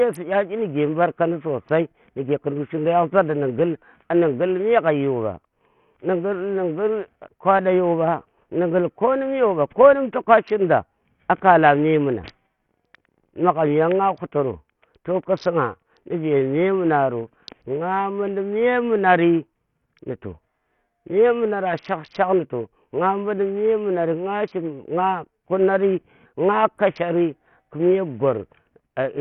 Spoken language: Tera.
yesu kya inuge mbarkandi sosai nuge ku duk shirnda yan sar da nu gul me ghai yoba nu gul nu gul kwada yoba nu gul konum yoba konum toka shir nda akala memuna magham yan nga hutoro yan nga huutoro to khusinga vee memunaro nga mundi memunari nu to memunara shak shak nu to nga mundi memunar nu to nga shim kunari nga kashari kume gwar.